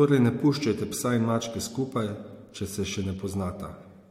Torej ne puščajte psa in mačke skupaj, če se še ne poznata.